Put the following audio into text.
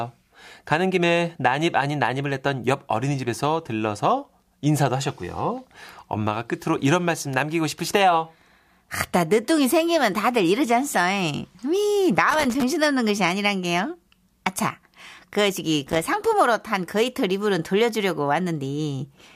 가는 김에 난입 아닌 난입을 했던 옆 어린이집에서 들러서 인사도 하셨고요. 엄마가 끝으로 이런 말씀 남기고 싶으시대요. 아따, 늦둥이 생기면 다들 이러잖소. 미, 나만 정신없는 것이 아니란 게요. 아차, 그, 저기, 그 상품으로 탄 거이털 이불은 돌려주려고 왔는데,